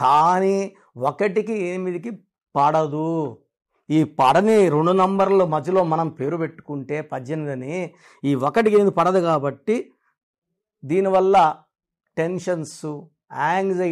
కానీ ఒకటికి ఎనిమిదికి పడదు ఈ పడని రెండు నంబర్ల మధ్యలో మనం పేరు పెట్టుకుంటే పద్దెనిమిదిని ఈ ఒకటికి ఎనిమిది పడదు కాబట్టి దీనివల్ల టెన్షన్స్